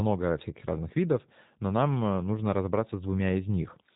много всяких разных видов, но нам э, нужно разобраться с двумя из них.